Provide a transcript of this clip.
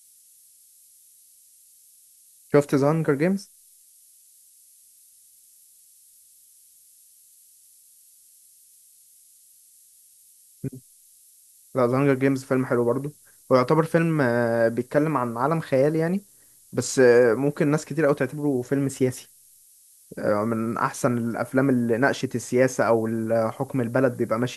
شفت ذا هانجر جيمز لا زهانجر جيمز فيلم حلو برضه هو يعتبر فيلم آه، بيتكلم عن عالم خيال يعني بس آه، ممكن ناس كتير قوي تعتبره فيلم سياسي آه، من احسن الافلام اللي ناقشت السياسة او ال- حكم البلد بيبقى ماشي